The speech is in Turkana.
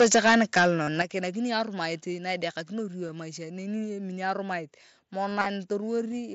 kitachaka nikalonon lakini kiinaki iyong arumaiti naidekakinar iyong emaisha min neni arumoit manan toruwor iwala